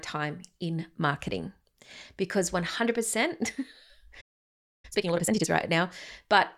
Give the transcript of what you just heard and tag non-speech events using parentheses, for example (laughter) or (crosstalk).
time in marketing because 100%, (laughs) speaking a lot of percentages right now, but